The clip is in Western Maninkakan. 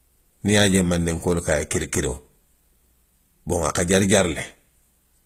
Niŋ i ye a je mandinkoolu ko a ye kirikiroo, boŋ a ka jarijari le